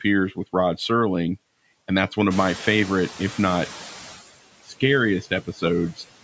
appears with Rod Serling, and that's one of my favorite, if not scariest episodes